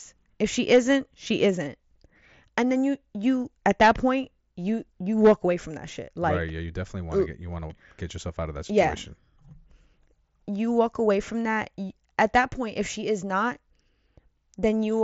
If she isn't, she isn't. And then you you at that point you you walk away from that shit. Like right, yeah, you definitely want to get you want to get yourself out of that situation. Yeah. You walk away from that at that point if she is not then you